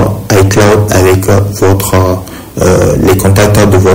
iCloud avec votre les contacts de votre,